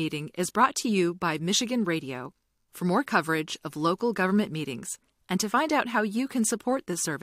meeting is brought to you by Michigan Radio. For more coverage of local government meetings and to find out how you can support this